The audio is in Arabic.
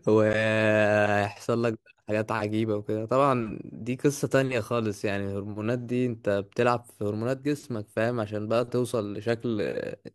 وهيحصل لك حاجات عجيبة وكده طبعا دي قصة تانية خالص يعني الهرمونات دي انت بتلعب في هرمونات جسمك فاهم عشان بقى توصل لشكل